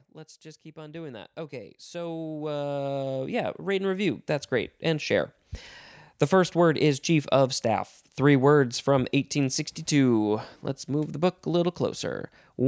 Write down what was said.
Let's just keep on doing that. Okay, so uh, yeah, rate and review. That's great. And share. The first word is Chief of Staff. Three words from 1862. Let's move the book a little closer.